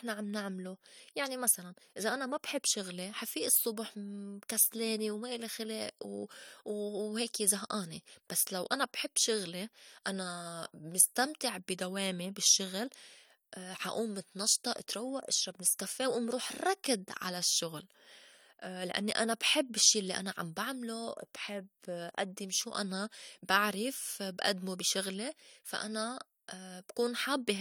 عم نعملو يعني مسلاً إذا أنا ما بحب شغلي حا فيئ الصّبح كسلانة وما إلي خلئ و وهيكي زهئانة بس لو أنا بحب شغلي أنا مستمتع بي دوامي بالشّغل حا ئوم متنشطة اتروّئ، إشرب نسكافيه وئوم روح ركض على الشّغُل لأنّي أنا بحب الشّي الّي أنا عم بعملو، بحب أدّم شو أنا بعرف بئدمو بي شغلي فا أنا بكون حابّة